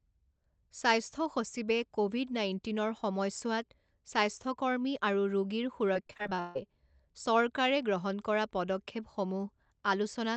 স্বাস্থ্য সচিবে ক'ভিড নাইণ্টিনৰ সমযছোৱাত স্বাস্থ্য কৰ্মী আৰু ৰোগীৰ সুৰক্ষাৰ বাবে চৰকাৰে গ্ৰহণ কৰা পদক্ষেপসমূহ আলোচনা